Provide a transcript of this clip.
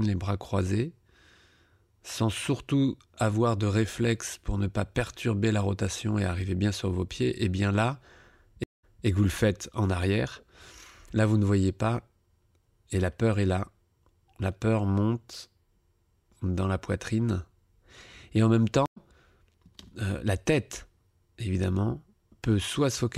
les bras croisés, sans surtout avoir de réflexe pour ne pas perturber la rotation et arriver bien sur vos pieds, et bien là, et que vous le faites en arrière, là vous ne voyez pas, et la peur est là. La peur monte dans la poitrine, et en même temps, euh, la tête, évidemment, peut soit se